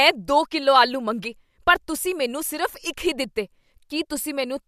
ਦੋ ਕਿਲੋ ਆਲੂ ਮੰਗੇ ਪਰ ਤੁਸੀਂ ਮੈਨੂੰ ਸਿਰਫ਼ ਇੱਕ ਹੀ ਦਿੱਤੇ! ਕੀ ਤੁਸੀਂ ਮੈਨੂੰ